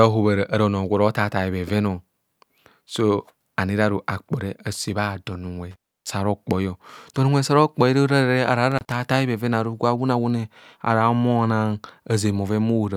ahobhara ono gwe oro othaathai bheven ọ so anire ani akpo re ase bha don unwe sa arokpoi ọ don unwe sa arokpoi re ora re ara a thaathai bheven aru baa awune awune ara ahumo anang azeng bhoven bhaohora